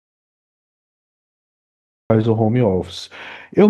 adequar eficaz ao home office. Eu